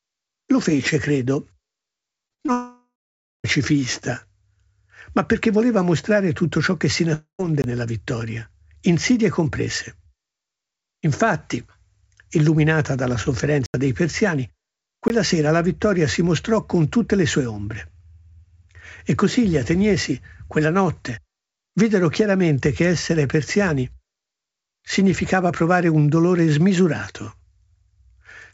Lo fece, credo, non pacifista, ma perché voleva mostrare tutto ciò che si nasconde nella vittoria, insidie comprese. Infatti, illuminata dalla sofferenza dei persiani, quella sera la vittoria si mostrò con tutte le sue ombre. E così gli ateniesi, quella notte, videro chiaramente che essere persiani significava provare un dolore smisurato